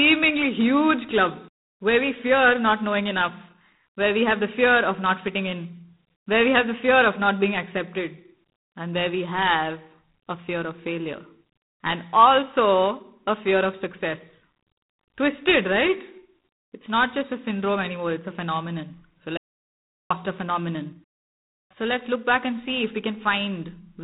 seemingly huge club where we fear not knowing enough, where we have the fear of not fitting in, where we have the fear of not being accepted, and where we have a fear of failure and also a fear of success. Twisted, right? It's not just a syndrome anymore, it's a phenomenon. So, let's imposter phenomenon. So let's look back and see if we can find